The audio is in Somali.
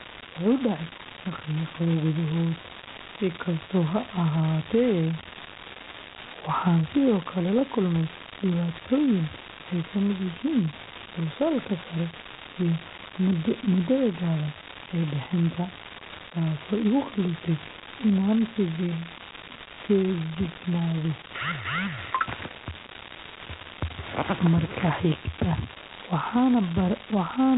wuxuu dhacay daqiiqado gudahood. Si kastaba ha ahaatee, waxaan sidoo kale la kulmay dhibaatooyin ay ka mid yihiin dulsaarka sare iyo muddada gaaban ee bixinta, taasoo igu kalliftay in aan feejignaado marka xiga. Waxaan baray